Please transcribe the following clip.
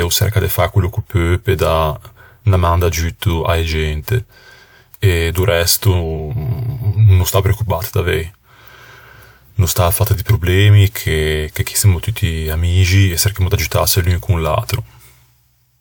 o çerca de fâ quello ch'o peu pe dâ unna man d'aggiutto a-e gente. E do resto no stâ à preoccupâte, davei. No stâte à fâ di problemi, che chì semmo tutti amixi e çerchemmo d'aggiuttâse l'un con l'atro.